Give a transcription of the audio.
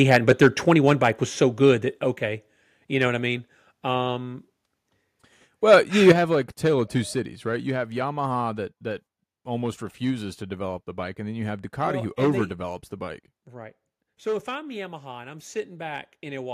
hadn't, but their 21 bike was so good that okay, you know what I mean. Um, well, you have like Tale of Two Cities, right? You have Yamaha that that almost refuses to develop the bike, and then you have Ducati well, who overdevelops they, the bike. Right. So if I'm Yamaha and I'm sitting back in